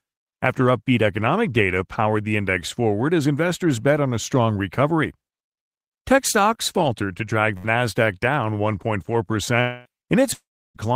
After upbeat economic data powered the index forward as investors bet on a strong recovery. Tech stocks faltered to drag the Nasdaq down 1.4% in its decline